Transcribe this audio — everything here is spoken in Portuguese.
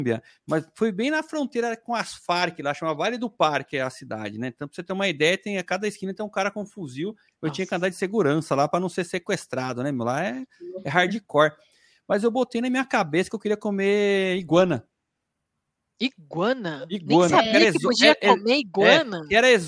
mas foi bem na fronteira com as Farc, lá chama Vale do Parque, é a cidade, né? Então, pra você ter uma ideia, tem a cada esquina tem um cara com um fuzil. Eu Nossa. tinha que andar de segurança lá para não ser sequestrado, né? Lá é, é hardcore. Mas eu botei na minha cabeça que eu queria comer iguana. Iguana? Iguana. Nem sabia era que podia é, é, comer é, iguana. É, era